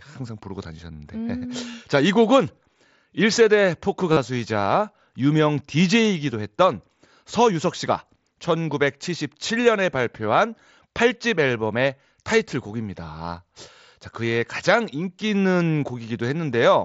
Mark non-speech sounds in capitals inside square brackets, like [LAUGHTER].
항상 부르고 다니셨는데. 음. [LAUGHS] 자, 이 곡은 1세대 포크 가수이자 유명 DJ이기도 했던 서유석 씨가 1977년에 발표한 8집 앨범의 타이틀곡입니다. 자, 그의 가장 인기 있는 곡이기도 했는데요.